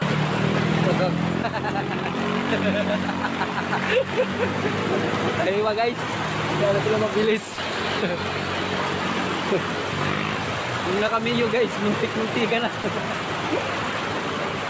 Ugog. Aywa guys. Gano'n sila mabilis. kami nakamiyo guys, muntik-munti ka na.